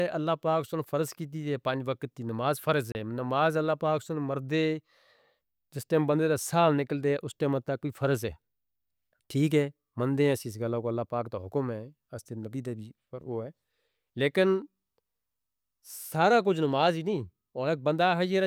اللہ پاک سن فرض کی دیئے پانچ وقت کی نماز فرض ہے۔ نماز اللہ پاک سن مردے جس ٹیم بندے دا سان نکل دے اس ٹیم اتا کوئی فرض ہے۔ ٹھیک ہے؟ بندے ہیں اس گالہ کو اللہ پاک تا حکم ہے۔ اس دے نبی دے بھی فرض ہے۔ لیکن سارا کچھ نماز ہی نہیں۔ اوہ ایک بندہ ہے جیرا